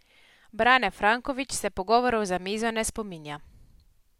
Brane Franković se pogovorov za mizo ne spominja.